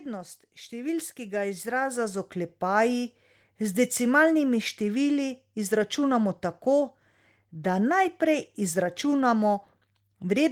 Vrednost številskega izraza z oklepaji z decimalnimi števili izračunamo tako, da najprej izračunamo